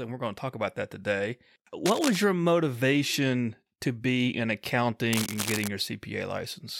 and we're going to talk about that today. What was your motivation to be in accounting and getting your CPA license?